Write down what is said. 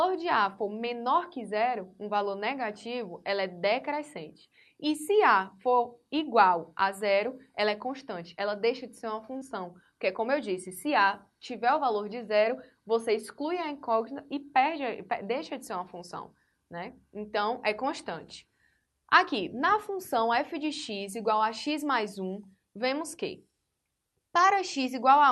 de A for menor que zero, um valor negativo, ela é decrescente. E se A for igual a zero, ela é constante, ela deixa de ser uma função. Porque, como eu disse, se A tiver o valor de zero, você exclui a incógnita e perde, deixa de ser uma função. Né? Então, é constante. Aqui, na função f de x igual a x mais 1, vemos que para x igual a